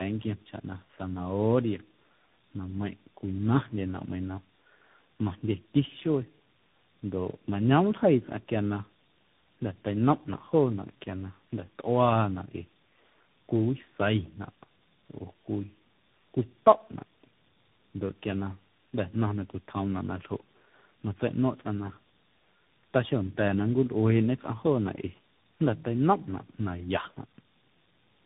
nquiom chaꞌ na zanahoria nameiⁿꞌ cwinandyenaꞌ meiiⁿ na majndyeti xuee ndoꞌ mañoomꞌ ljeii tsꞌaⁿ quia na jnda̱ teinomꞌnaꞌ joonaꞌ quia na jnda̱ tꞌuaanaꞌ ee cwiwiseinaꞌ oo cwi cwito̱ꞌnaꞌ ndoꞌ quia na jnda̱ jnaⁿ na cwitjoomnaꞌ na ljoꞌ matseiꞌno̱ⁿꞌ tsꞌaⁿ na taxonda̱a̱ na nncwilꞌueeꞌñe sꞌaⁿ joonaꞌ ee jnda̱ teinomꞌnaꞌ na yanaꞌ.